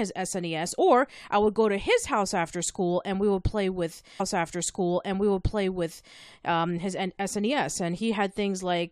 his SNES, or I would go to his house after school and we would play with um, his SNES. And he had things like